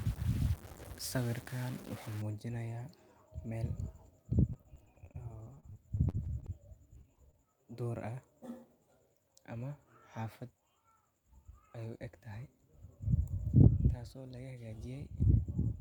Sawirkan wuxu muujinayaa meel, oh, duur ah ama xaafad ay u egtahay. Taaso laga hagaajiye